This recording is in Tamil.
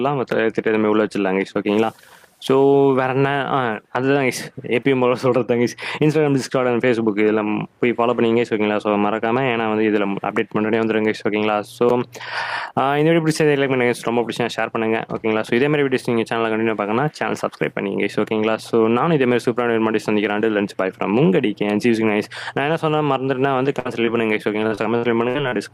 மற்ற எடுத்துகிட்டு எதுவுமே உள்ள வச்சிடலாங்க ஓகேங்களா ஸோ வேறு என்ன அதுதான் கைஸ் எப்பயும் போல சொல்கிறது தான் guys Instagram Discord and Facebook இதில் போய் ஃபாலோ பண்ணிங்க ஓகேங்களா ஸோ மறக்காமல் ஏன்னா வந்து இதில் அப்டேட் பண்ணுறேனே வந்துடுங்க கைஸ் ஓகேங்களா ஸோ இந்த வீடியோ பிடிச்சதை லைக் பண்ணுங்க ரொம்ப பிடிச்சா ஷேர் பண்ணுங்கள் ஓகேங்களா ஸோ இதேமாதிரி வீடியோஸ் நீங்கள் சேனலில் கண்டினியூ பார்க்கணும் சேனல் சப்ஸ்கிரைப் பண்ணிங்க கைஸ் ஓகேங்களா ஸோ நானும் இதேமாதிரி சூப்பரான ஒரு மாட்டி சந்திக்கிறேன் லன்ச் பாய் ஃப்ரம் உங்கடிக்கேன் ஜீவ்ஸ் நைஸ் நான் என்ன சொன்னால் மறந்துட்டுனா வந்து கமெண்ட்ஸ் ரிலீவ் பண்ணுங்க கைஸ் ஓகேங்களா ஸோ கமெண்ட்ஸ் ரிலீவ் பண்ணுங்கள் நான்